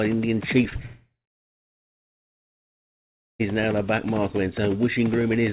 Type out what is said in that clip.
Indian Chief now the back marker. And so Wishing Groom it is